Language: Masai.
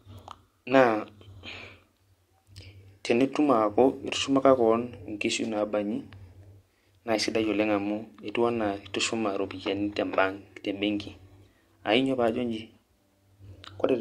naa tenitum aaku itushumaka keon inkishu nabanyi, nasidai oleng' amu etiu enaa itushuma iropiyiani te bank ,tebenki. Ainyoo pajo iji, kore